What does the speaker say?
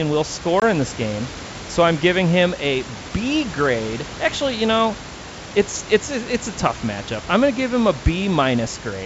will score in this game. So I'm giving him a B grade. Actually, you know, it's it's it's a tough matchup. I'm going to give him a B minus grade.